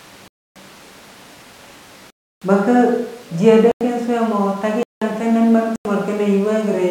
bərkə jiiya dək kin sʊwe mo tagi langtə nən mər chəmmər ka nən yʊwe gəri,